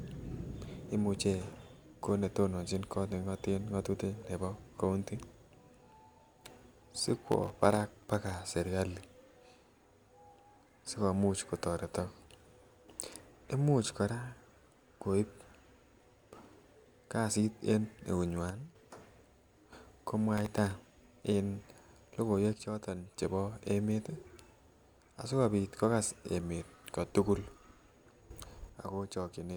kot neking'aten ng'atutik nebo kaunti, sikwo barak baga serkali sikomuch kotaretok imuch kora koib kasit en eunyuan ih , komwaita en logoiwek choton, chebo emet ih, asikobit kogas emet ko tugul.